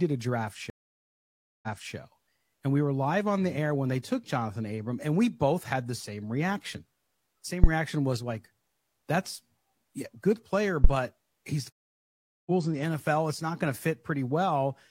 did a draft show, and we were live on the air when they took Johnathan Abram, and we both had the same reaction. Same reaction was like, "That's yeah, good player, but he's rules in the NFL, it's not going to fit pretty well."